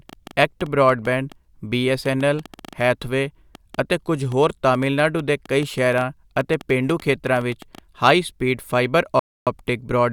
act broadband, BSNL, Hathway, ਅਤੇ ਕੁਝ ਹੋਰ ਤਾਮਿਲਨਾਡੂ ਦੇ ਕਈ ਸ਼ਹਿਰਾਂ ਅਤੇ ਪੇਂਡੂ ਖੇਤਰਾਂ ਵਿੱਚ high speed fibre optic broadband